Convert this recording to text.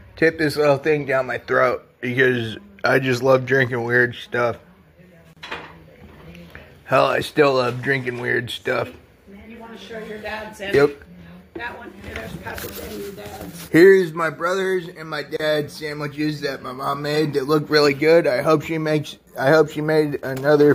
tip this little thing down my throat because I just love drinking weird stuff. Hell, I still love drinking weird stuff. Man, you want to show your dad's? Yep. Here's my brother's and my dad's sandwiches that my mom made that look really good. I hope she makes. I hope she made another